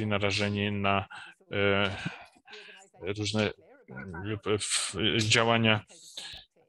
narażeni na E, różne działania.